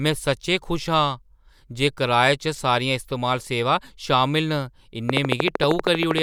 में सच्चैं खुश आं जे कराए च सारियां इस्तेमाल-सेवां शामल न। इʼन्नै मिगी टऊ करी